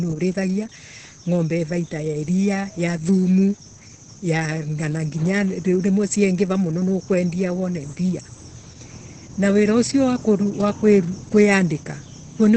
ngobe ii vaita ya iria. ya thumu ya nginya riu ciengira muno niukwendia wone mbia. Na wira ucio wa kuiandika ni